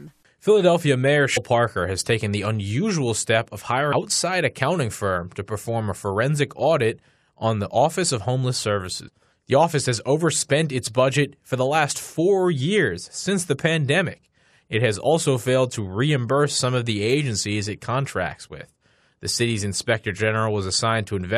Philadelphia Mayor Cherelle Parker has taken the unusual step of hiring outside accounting firm to perform a forensic audit on the Office of Homeless Services. The office has overspent its budget for the last four years since the pandemic. It has also failed to reimburse some of the agencies it contracts with. The city's inspector general was assigned to